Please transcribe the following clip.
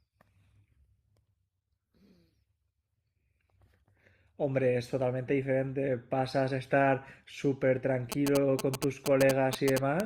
Hombre, es totalmente diferente. Pasas a estar súper tranquilo con tus colegas y demás